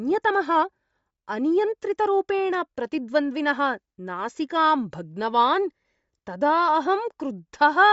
अन्यतमः अनियन्त्रितरूपेण प्रतिद्वन्द्विनः नासिकां भग्नवान्, तदा अहं क्रुद्धः